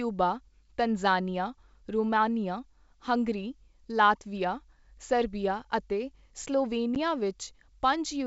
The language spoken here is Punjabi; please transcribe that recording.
Cuba, Tanzania, Romania, Hungary, Latvia, Serbia ਅਤੇ ਸਲਵੋਵੇਨੀਆ ਵਿਚ ਪੰਜ